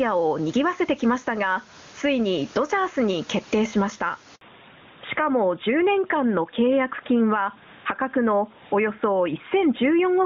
ィアを賑わせてきましたが、ついにドジャースに決定しました。しかも10年間の契約金は破格のおよそ1014